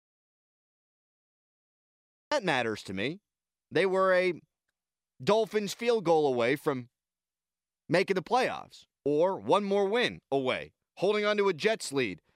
That matters to me. They were a Dolphins field goal away from making the playoffs or one more win away, holding onto a Jets lead